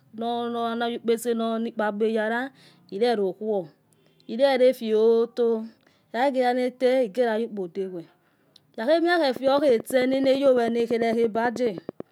onayulipes ese ni ikpqlakpa iyalq irelokkuwo erelofioto uchaderelel i lua. ayu kpo dedwo ukhakuo mie efeokhe itse nanwwowena akuorobada.